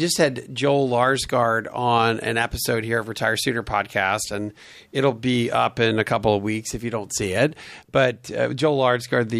just had Joel Larsgaard on an episode here of Retire Sooner podcast, and it'll be up in a couple of weeks if you don't see it. But uh, Joel Larsgaard the,